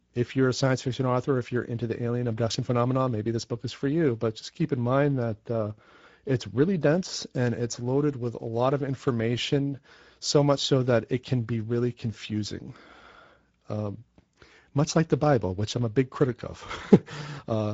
if you're a science fiction author, if you're into the alien abduction phenomenon, maybe this book is for you. But just keep in mind that uh, it's really dense and it's loaded with a lot of information, so much so that it can be really confusing. Um, much like the Bible, which I'm a big critic of. uh,